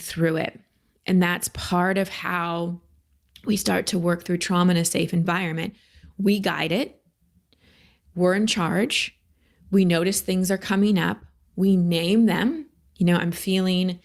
through it. And that's part of how we start to work through trauma in a safe environment. We guide it, we're in charge, we notice things are coming up, we name them. You know, I'm feeling,